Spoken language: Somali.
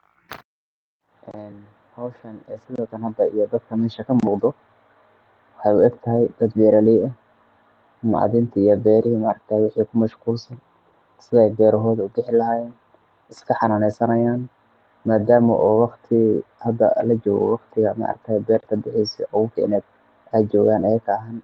Hawshan, sawirkaan iyo daadka mesha kamuqdo waxay uu eektahay daad beera lay aah macdanta iyo beerihi inay kumashgulsaan sidhi ay beerohodhi ukici lahayeen iska xananysanyan maadama oo waqti lajogo waqti beerta ay baxayse uga ficaneed ay joogan ayaka aah